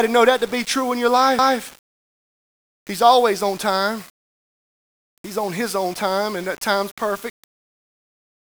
know that to be true in your life? He's always on time, He's on His own time, and that time's perfect.